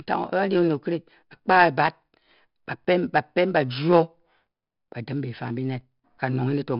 to a ni a ne onyi okire akpa a bad, ba pem ba pem ba jwo, ba dim beh fang mbi nen kanong ene to